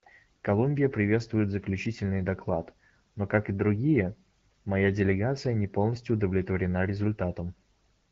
Колумбия приветствует заключительный доклад, но, как и другие, моя делегация не полностью удовлетворена результатом.